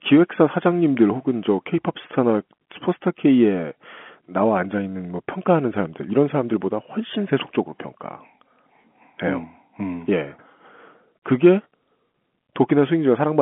기획사 사장님들 혹은 저 케이팝 스타나 스포스타 K에 나와 앉아 있는 뭐 평가하는 사람들 이런 사람들보다 훨씬 세속적으로 평가해요. 음, 음. 예, 그게 도끼나 스윙즈가 사랑받는